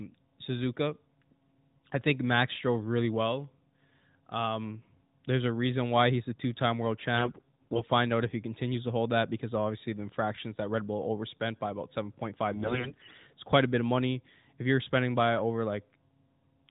Suzuka. I think Max drove really well. Um, there's a reason why he's the two-time world champ. We'll find out if he continues to hold that because obviously the infractions that Red Bull overspent by about 7.5 million. It's quite a bit of money. If you're spending by over like